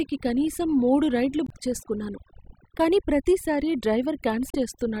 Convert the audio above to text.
కనీసం మూడు రైడ్లు బుక్ చేస్కున్నాను, కానీ ప్రతి సారి డ్రైవర్ క్యాన్సెల్ చేస్తున్నాడు.